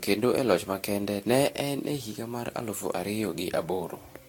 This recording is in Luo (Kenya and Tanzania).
kendo e loch makende ne en e higa mar alufu ariyo gi aboro.